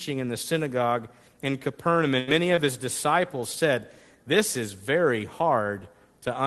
in the synagogue in Capernaum, and many of his disciples said, This is very hard to